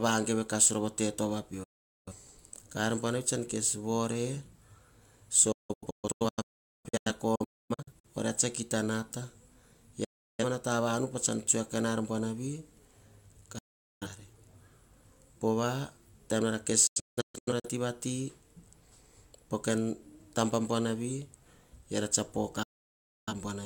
vageve kas rova o tetova pior. Ka ar buanavi tsan kes vore sopo tova peara komama. Oria tsa kita nata peara Pene vati pe amamoto, sovanene koma vavu kai nu pa nor sese voa nor